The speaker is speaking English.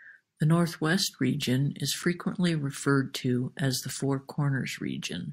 The Northwest Region is frequently referred to as the "Four-Corners Region".